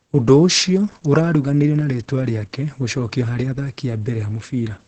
ũndũ ũcio ũraruganirio na ritwa rĩake gũcokio harĩ athaki a mbere a mũbira